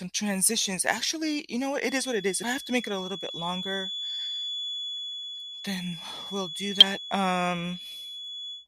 some transitions. Actually, you know what? It is what it is. I have to make it a little bit longer, then we'll do that. Um,